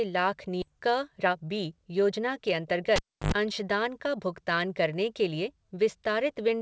लाख क रा बी योजना के अंतर्गत अंशदान का भुगतान करने के लिए विस्तारित विंडो